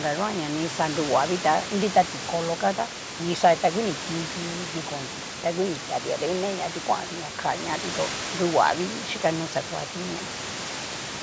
yoaña ni kixa nrohuavii ta nrita ti'kolo ká tá nikixati a ngu ni tinti dikonti ta ngu ni kea di'a angu neñati kuanti ña kañati tó nrohuavii xiñano xakoa tinña.